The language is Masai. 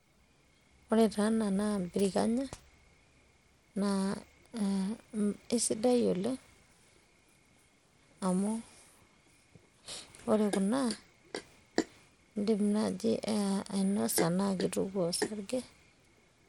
ore taa ena naa birikanya naa isidai oleng amu ore kuna idim naji ainosa naa kituko osarge,